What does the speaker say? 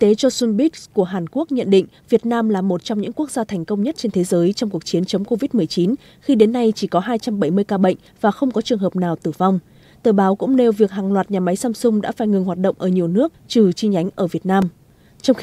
tế Chosun Bix của Hàn Quốc nhận định Việt Nam là một trong những quốc gia thành công nhất trên thế giới trong cuộc chiến chống COVID-19, khi đến nay chỉ có 270 ca bệnh và không có trường hợp nào tử vong. Tờ báo cũng nêu việc hàng loạt nhà máy Samsung đã phải ngừng hoạt động ở nhiều nước, trừ chi nhánh ở Việt Nam. Trong khi